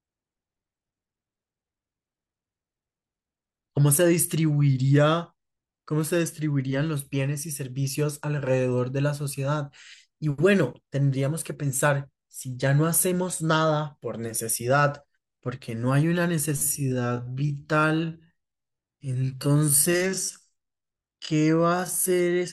¿Cómo se distribuiría? cómo se distribuirían los bienes y servicios alrededor de la sociedad. Y bueno, tendríamos que pensar, si ya no hacemos nada por necesidad, porque no hay una necesidad vital, entonces, ¿qué va a ser ese